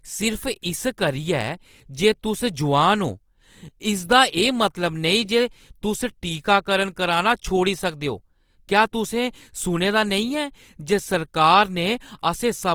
सिर्फ इस करियै जे तुस जोआन ओ, इसदा एह् मतलब नेईं जे तुस टीकाकरण कराना छोड़ी सकदे ओ। क्या तुसें सुनेआ नेईं ऐ जे सरकार ने असें